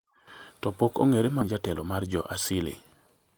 to pok ong'ere jatelo mar jo Asili